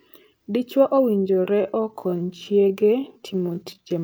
Dichwo owinjore okony chiege timo tije